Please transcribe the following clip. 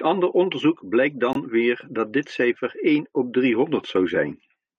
ander onderzoek blijkt dan weer dat dit cijfer één op driehonderd zou zijn.